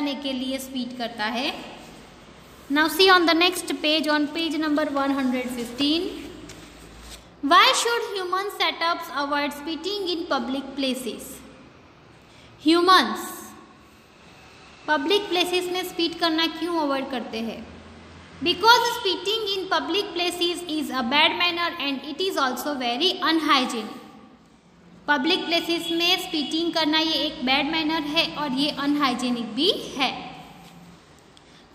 के लिए स्पीड करता है now see on the next page on page number 115 Why should human setups avoid spitting in public places Humans, public places में spit करना क्यों avoid करते हैं because spitting in public places is a bad manner and it is also very unhygienic. Public places में spitting करना ये एक bad manner है और ये अनहाइजेनिक भी है